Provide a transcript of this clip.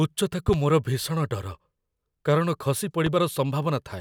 ଉଚ୍ଚତାକୁ ମୋର ଭୀଷଣ ଡର, କାରଣ ଖସିପଡ଼ିବାର ସମ୍ଭାବନା ଥାଏ।